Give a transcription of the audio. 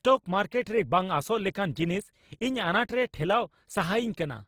Stock market ᱨᱮ ᱵᱟᱝ ᱟᱸᱥᱚᱜ ᱞᱮᱠᱟᱱ ᱡᱤᱱᱤᱥ ᱤᱧ ᱟᱱᱟᱴ ᱨᱮᱭ ᱴᱷᱮᱞᱟᱣ ᱥᱟᱦᱟᱤᱧ ᱠᱟᱱᱟ ᱾